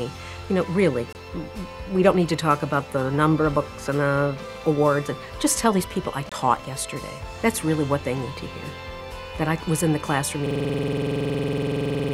me, you know, really, we don't need to talk about the number of books and the awards. And Just tell these people I taught yesterday. That's really what they need to hear that I was in the classroom